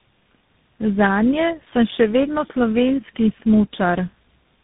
Zanje sem še vedno slovenski smučar.